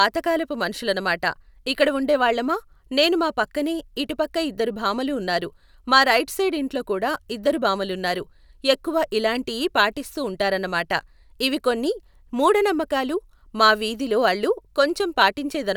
పాతకాలపు మనుషులన్నమాట. ఇక్కడ ఉండే వాళ్ళమా నేను మా పక్కనే ఇటు పక్క ఇద్దరు భామలు ఉన్నారు. మా రైట్ సైడ్ ఇంట్లో కూడా ఇద్దరు భామలు ఉన్నారు. ఎక్కువ ఇలాంటియి పాటిస్తూ ఉంటారన్నమాట, ఇవి కొన్ని మూఢనమ్మకాలు మా వీధిలో వాళ్ళు కొంచెం పాటించేదనమాట.